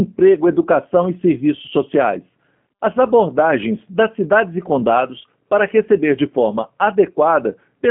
emprego, educação e serviços sociais, as abordagens das cidades e condados para receber de forma adequada